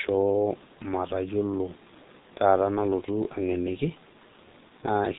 naishoo matayiolo nalotu angeniki naa